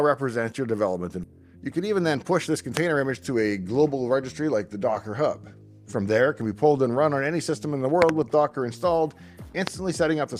represents your development You can even then push this container image to a global registry like the Docker Hub. From there, it can be pulled and run on any system in the world with Docker installed, instantly setting up the